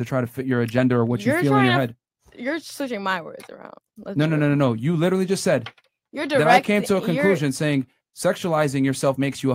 try to fit your agenda or what you're feel in your head. You're switching my words around. Let's no, no, no, no, no. You literally just said you're direct, that I came to a conclusion saying sexualizing yourself makes you a